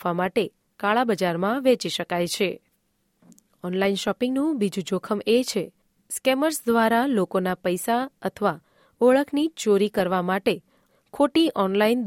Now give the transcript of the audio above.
નફા માટે કાળા બજારમાં વેચી શકાય છે ઓનલાઈન શોપિંગનું બીજું જોખમ એ છે સ્કેમર્સ દ્વારા લોકોના પૈસા અથવા ઓળખની ચોરી કરવા માટે ખોટી ઓનલાઈન